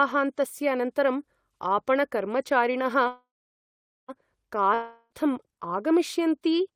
अनन्तरम् आपणकर्मचारिणः कार्यार्थम् आगमिष्यन्ति